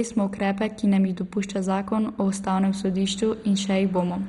smo ukrepe, ki nam jih dopušča zakon o ustavnem sodišču, in še jih bomo.